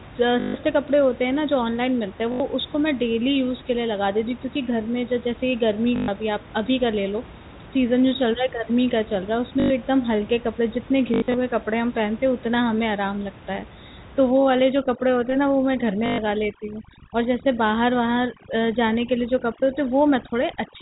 स- सस्ते कपड़े होते हैं ना जो ऑनलाइन मिलते हैं उसको मैं डेली यूज के लिए लगा देती हूँ क्योंकि घर में जो जैसे ये गर्मी का भी आप अभी का ले लो सीजन जो चल रहा है गर्मी का चल रहा है उसमें तो एकदम हल्के कपड़े जितने घिसे हुए कपड़े हम पहनते हैं उतना हमें आराम लगता है तो वो वाले जो कपड़े होते हैं ना वो मैं घर में लगा लेती हूँ और जैसे बाहर बाहर अ, जाने के लिए जो कपड़े होते हैं वो मैं थोड़े अच्छे